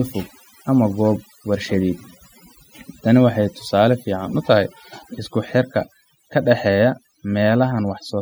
fog ama goob warshadeed. Tani waxay tusaale fiican u tahay isku xirka ka dhexeeya meelaha